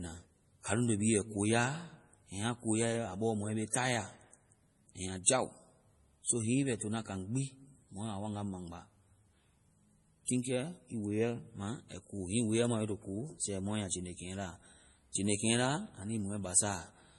Kaŋluŋde bi ai koya. Hiŋi a koyae, bɔ mɔɛ be taayɛa. So hiŋi ii bɛ to na kaŋ gbi, mɔ a waŋga maŋgba, tiŋkɛ ii weɛ ma wo ai to ko, sɛ mɔɛ a jɛnikeŋla. jɛnikeŋla, anui mɔɛ basa.